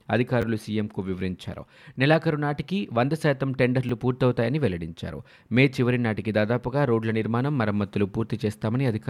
అధికారులు సీఎంకు వివరించారు నెలాఖరు నాటికి వంద శాతం టెండర్లు పూర్తవుతాయని వెల్లడించారు మే చివరి నాటికి దాదాపుగా రోడ్ల నిర్మాణం మరమ్మతులు పూర్తి చేస్తామని అధికారులు